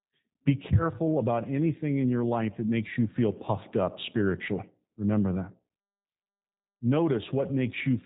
Be careful about anything in your life that makes you feel puffed up spiritually. Remember that. Notice what makes you